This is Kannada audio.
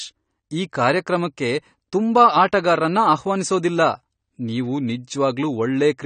ಈ ಕಾರ್ಯಕ್ರಮಕ್ಕೆ ತುಂಬಾ ಆಟಗಾರ್ರನ್ನ ಆಹ್ವಾನಿಸೋದಿಲ್ಲ. ನೀವು ನಿಜ್ವಾಗ್ಲೂ ಒಳ್ಳೆ